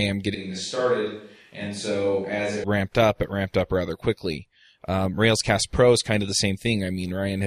i'm getting this started and so as it ramped up it ramped up rather quickly um, Railscast Pro is kind of the same thing. I mean, Ryan